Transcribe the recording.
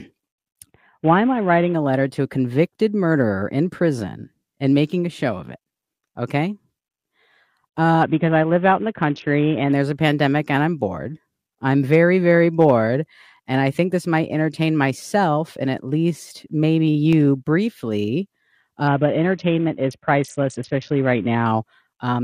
why am I writing a letter to a convicted murderer in prison and making a show of it? Okay. Uh, because I live out in the country and there's a pandemic and I'm bored. I'm very, very bored. And I think this might entertain myself and at least maybe you briefly. Uh, but entertainment is priceless, especially right now. Um,